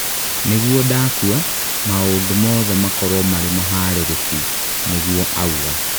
nĩgũo ndakua, maũndũ mothe makorwo marĩ maharĩrĩku," nĩguo aũga